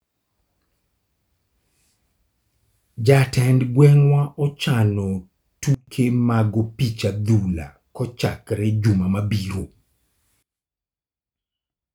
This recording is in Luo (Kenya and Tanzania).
Jatend gweng'wa ochano tuke mag opich adhula kochakore juma mabiro.